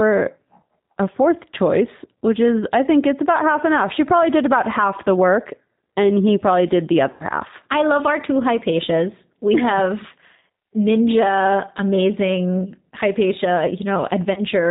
for a fourth choice, which is I think it's about half and half. She probably did about half the work, and he probably did the other half. I love our two hypatias. We have ninja, amazing Hypatia, you know, adventure